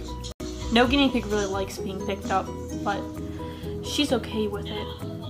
no guinea pig really likes being picked up, but she's okay with it.